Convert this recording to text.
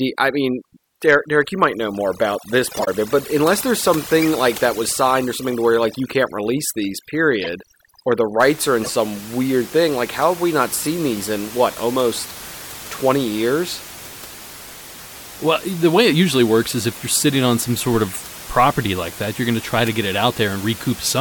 I mean, Derek, Derek, you might know more about this part of it, but unless there's something like that was signed or something to where like you can't release these, period, or the rights are in some weird thing. Like, how have we not seen these in what almost twenty years? Well, the way it usually works is if you're sitting on some sort of property like that, you're going to try to get it out there and recoup some